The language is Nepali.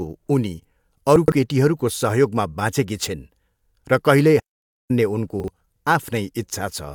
उनी अरू केटीहरूको सहयोगमा बाँचेकी छिन् र कहिल्यै नमान्ने उनको आफ्नै इच्छा छ।